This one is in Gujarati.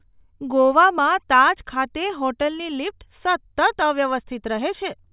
ગોવામાં તાજ ખાતે હોટલની લિફ્ટ સતત અવ્યવસ્થિત રહે છે.